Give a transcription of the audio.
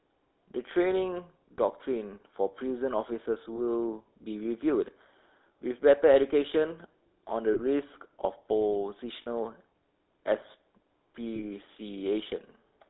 the training doctrine for prison officers will be reviewed with better education on the risk of positional asphyxiation